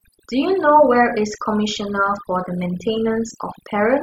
do you know where is Commissioner for the Maintenance of Parents